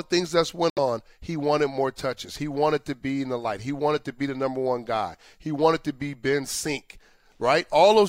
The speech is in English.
things that's went on, he wanted more touches. He wanted to be in the light. He wanted to be the number one guy. He wanted to be Ben Sink, right? All those